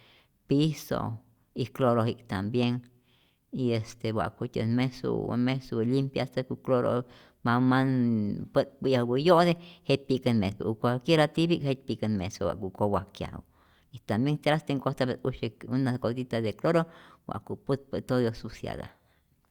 piso y cloroji'k tambien y este wa'kutyät mesu mesu lyimpyatzäkä cloro' ma man pä'tpäyajupä' yo'te, jetpi'kät mespa o cualquiera tipi'k, jetypi'kät mespa wa'ku kowajkyaju y tambien traste nkojtapya't usyäk unas gotitas de cloro wa'ku putpä' todo suciada